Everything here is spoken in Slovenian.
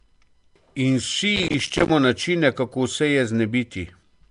In vsi iščemo načine, kako se je znebiti.